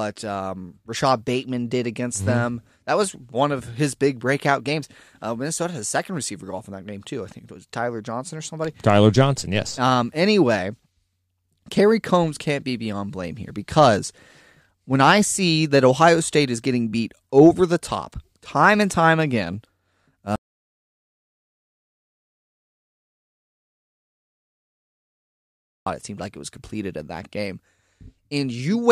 what um, Rashod Bateman did against mm-hmm. them. That was one of his big breakout games. Uh, Minnesota has a second receiver golf in that game too. I think it was Tyler Johnson or somebody. Tyler Johnson, yes. Um, anyway, Kerry Coombs can't be beyond blame here because when I see that Ohio State is getting beat over the top time and time again, uh, shot, it seemed like it was completed in that game. And you